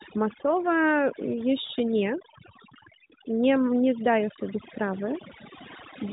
Masowa jeszcze nie. Nie, nie zdaje sobie sprawy,